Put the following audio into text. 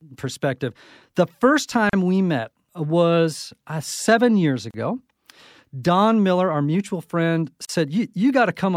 perspective. The first time we met was uh, seven years ago. Don Miller, our mutual friend, said, You, you got to come